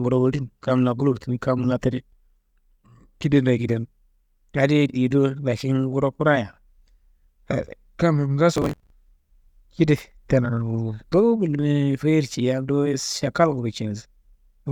nguro woli n kam laa kuloro timi, kam laa tide kida laa kidenu, adiye diye do, lakin ngurayan kamma ngaaso ye kide tenanga ngufu wo, duwu wullimia ye feyiyer ciya, duwu ye šakalnguro casi,